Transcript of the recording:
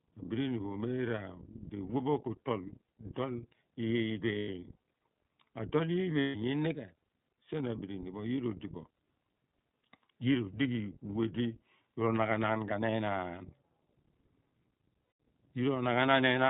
abirini pho omeeraam aweh kutool dool lipheeny. Adool ipheeny inghe sien abirinipho nira odibo yiya usighi whe di ronaghanaan ghaan enaan yira onagh aanaan